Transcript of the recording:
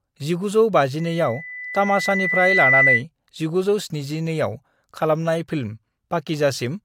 1952आव तमाशानिफ्राय लानानै 1972आव खालामनाय फिल्म पाकीजासिम